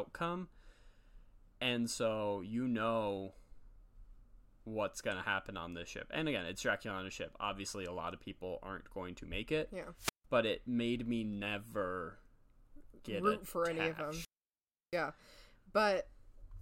outcome. And so you know what's going to happen on this ship. And again, it's on a ship. Obviously, a lot of people aren't going to make it. Yeah. But it made me never get root attached. for any of them yeah. But